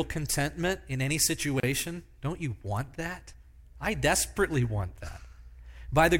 contentment in any situation? Don't you want that? I desperately want that. By the